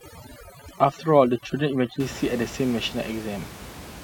after all the children eventually sit at the same national exam